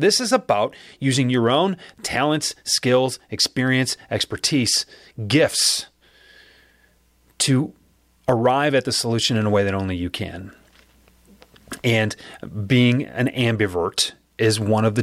This is about using your own talents, skills, experience, expertise, gifts to arrive at the solution in a way that only you can. And being an ambivert is one of the